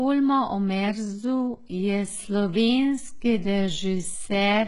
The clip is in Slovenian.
Olmo Omerzu je slovenski režiser,